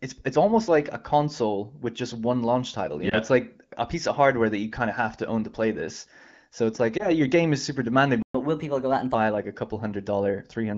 it's it's almost like a console with just one launch title. You yeah. know, it's like a piece of hardware that you kind of have to own to play this. So it's like, your game is super demanding, but will people go out and buy like a couple hundred dollar, three hundred,